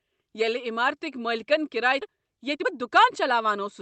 ییٚلہ عٮ۪مارتٕکۍ مٲلکن کرایہ ییٚتہ بہٕ دکان چلاوان اوسس۔